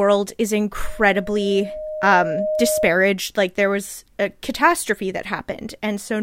world is incredibly um, disparaged. Like there was a catastrophe that happened, and so